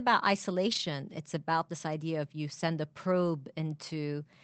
about isolation. It's about this idea of you send a probe into